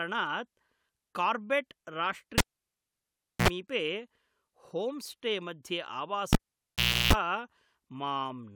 कारणात् कार्बेट् राष्ट्रिय समीपे होम्स्टे मध्ये आवसस्य मां